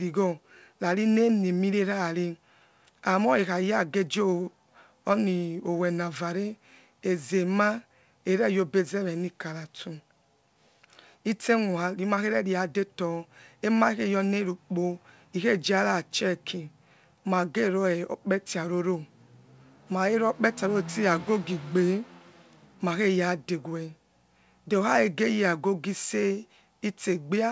rarine miemirerare amor ekhayagejoroni owenavare ezema ereyi obezewe nicaratu itse emova rimaghyadeto emakheyonerukpo ikhejaracheki mageroi okpeti aroro ma khakheroi okpeti aroro stie agogi igbe makheyadewe then okha khege yi agogo ise itsegbia